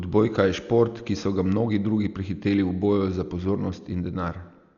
Odbojka je šport, ki so ga mnogi drugi prehiteli v boju za pozornost in denar.